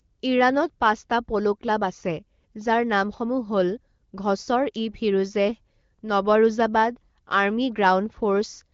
ইৰানত পাঁচটা polo club আছে যাৰ নামসমূহ হ'ল Ghasr e Firuzeh Nowruzabad army ground force